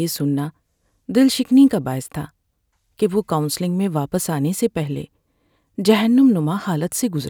یہ سننا دل شکنی کا باعث تھا کہ وہ کاونسلنگ میں واپس آنے سے پہلے جہنم نما حالت سے گزرا